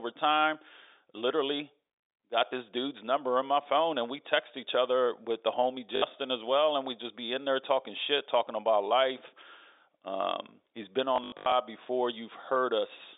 over time, literally got this dude's number in my phone, and we text each other with the homie Justin as well. And we just be in there talking shit, talking about life. Um, he's been on the pod before. You've heard us